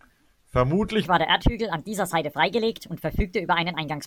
Vermutlich war der Erdhügel an dieser Seite freigelegt und verfügte über einen